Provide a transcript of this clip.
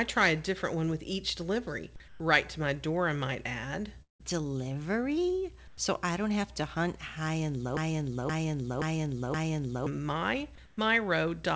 try a different one with each delivery, right to my door, I might add delivery so I don't have to hunt high and low mymyro.com